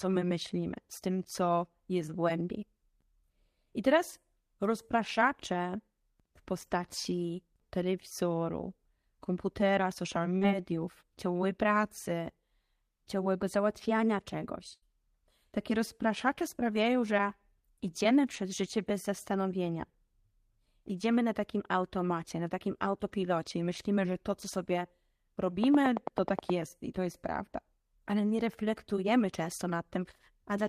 co my myślimy, z tym, co jest w głębi. I teraz rozpraszacze w postaci telewizoru, komputera, social mediów, ciągłej pracy, ciągłego załatwiania czegoś. Takie rozpraszacze sprawiają, że idziemy przez życie bez zastanowienia. Idziemy na takim automacie, na takim autopilocie i myślimy, że to, co sobie robimy, to tak jest i to jest prawda. Ale nie reflektujemy często nad tym, a